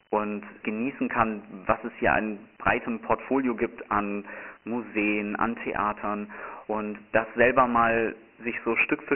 und genießen kann, was es hier ein breitem Portfolio gibt an Museen, an Theatern und das selber mal sich so Stück für